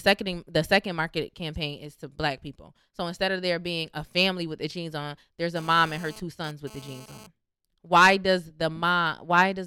second the second market campaign is to black people so instead of there being a family with the jeans on there's a mom and her two sons with the jeans on why does the mom why does